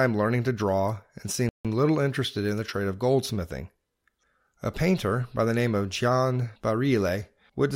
time learning to draw and seemed little interested in the trade of goldsmithing. A painter by the name of Gian Barile would